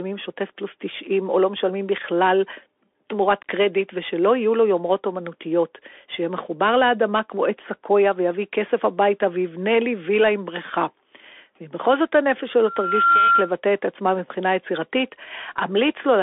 שוטף פלוס 90, או לא משלמים בכלל תמורת קרדיט, ושלא יהיו לו יומרות אומנותיות. שיהיה מחובר לאדמה כמו עץ סקויה, ויביא כסף הביתה, ויבנה לי וילה עם בריכה. ואם בכל זאת הנפש שלו תרגיש צורך לבטא את עצמה מבחינה יצירתית, אמליץ לו